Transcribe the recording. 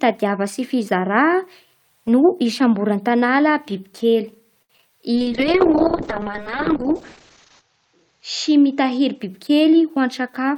fitadiava sy fizarà no hisamboran'ny tanala biby kely. I ireô da manango sy mitahiry bibikely ho an'ny sakafo